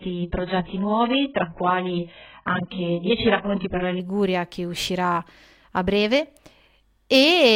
tanti progetti nuovi, tra quali anche 10 racconti per la Liguria che uscirà a breve e